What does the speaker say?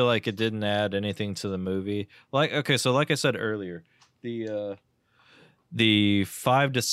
like it didn't add anything to the movie. Like okay, so like I said earlier, the uh, the five to